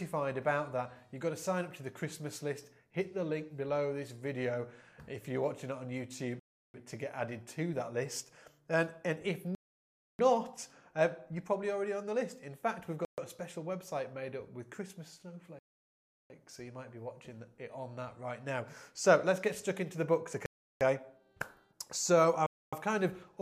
notified about that, you've got to sign up to the Christmas list. Hit the link below this video if you're watching it on YouTube to get added to that list. And, and if not, uh, you're probably already on the list. In fact, we've got a special website made up with Christmas snowflakes, so you might be watching it on that right now. So let's get stuck into the books, okay? So I've kind of